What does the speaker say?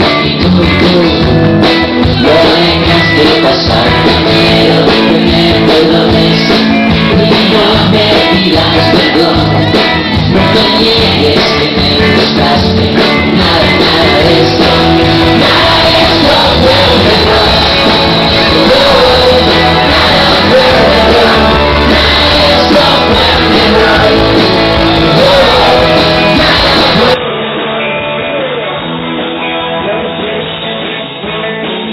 de pasar, primero, de tenerlo a mesa, y no me dirás.